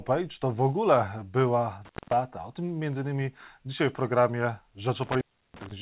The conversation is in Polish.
i czy to w ogóle była debata? O tym m.in. dzisiaj w programie Rzecz o